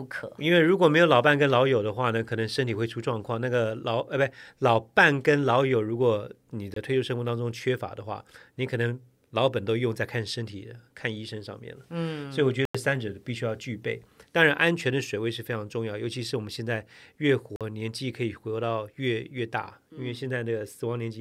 可。因为如果没有老伴跟老友的话呢，可能身体会出状况。那个老呃，不老伴跟老友，如果你的退休生活当中缺乏的话，你可能老本都用在看身体、看医生上面了。嗯，所以我觉三者必须要具备。当然，安全的水位是非常重要，尤其是我们现在越活年纪可以活到越越大，因为现在那个死亡年纪